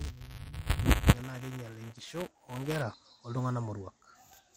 olrerio toloingang'e naa keinyial enkisho oo nkera oltung'anak moruak